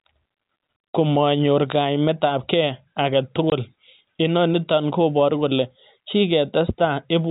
komonyor kaimetab gee agetugul inoniton kobor kelee kiketestai,